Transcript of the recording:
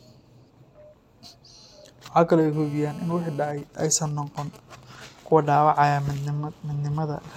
Waxa kale oo ay hubiyaan in wixii dhacay aysan noqon kuwo dhaawacaya midnimada